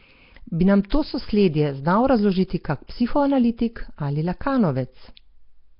Bi nam to sosledje znal razložiti kak psihoanalitik ali lakanovec?